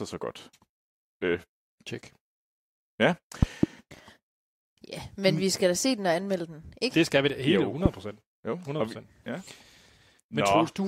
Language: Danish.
sig så godt. Øh. Check. Ja. Ja, men mm. vi skal da se den og anmelde den, ikke? Det skal vi da helt jo. 100 procent. Jo, 100 procent. Ja. Men Troels, du